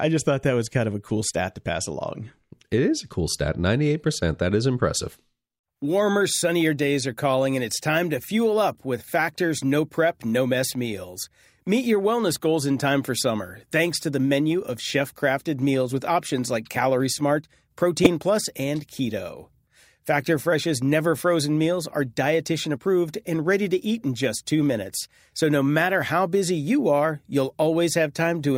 I just thought that was kind of a cool stat to pass along. It is a cool stat. 98%. That is impressive. Warmer, sunnier days are calling, and it's time to fuel up with Factor's no prep, no mess meals. Meet your wellness goals in time for summer, thanks to the menu of chef crafted meals with options like Calorie Smart, Protein Plus, and Keto. Factor Fresh's never frozen meals are dietitian approved and ready to eat in just two minutes. So no matter how busy you are, you'll always have time to